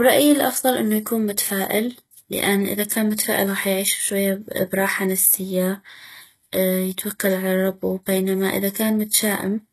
برايي الافضل انو يكون متفائل لان اذا كان متفائل غاح يعيش شوية براحة نفسية يتوكل على ربو بينما اذا كان متشائم